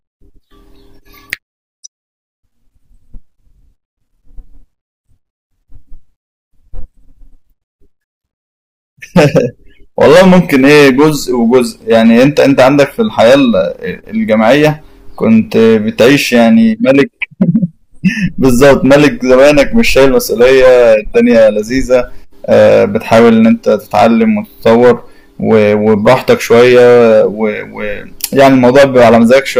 والله ممكن إيه جزء وجزء يعني أنت أنت عندك في الحياة ال- الجامعية كنت بتعيش يعني ملك بالظبط ملك زمانك مش شايل مسؤولية الدنيا لذيذة آه، بتحاول إن أنت تتعلم وتتطور و- وبراحتك شوية ويعني الموضوع بيبقى على مزاجك